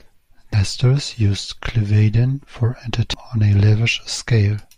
The Astors used Cliveden for entertaining on a lavish scale.